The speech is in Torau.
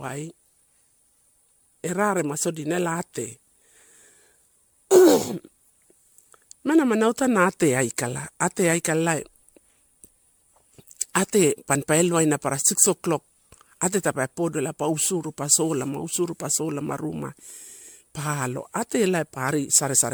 ioai, e raremasodina la ate mana amana otaneila te aikala elae ate pammpa elowaina para six o'clock. Ate tape podo elae pa usuru pa solama, usuru solama, rumai pa alo, ate elai pa arisare sare